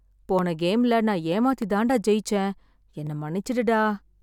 போன கேம்ல நான் ஏமாத்தி தான் டா ஜெயிச்சேன். என்ன மன்னிச்சிடு டா.